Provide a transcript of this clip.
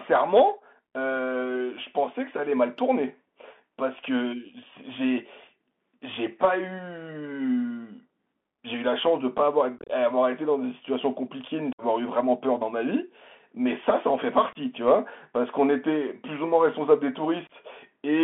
sincèrement, euh, je pensais que ça allait mal tourner. Parce que c'est- j'ai j'ai pas eu. J'ai eu la chance de pas avoir, avoir été dans des situations compliquées ni d'avoir eu vraiment peur dans ma vie. Mais ça, ça en fait partie, tu vois. Parce qu'on était plus ou moins responsables des touristes et